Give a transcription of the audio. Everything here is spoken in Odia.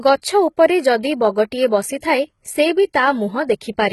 ଗଛଉପରେ ଯଦି ବଗଟିଏ ବସିଥାଏ, ସେ ବି ତା’ ମୁହଁ ଦେଖିପାରେ ।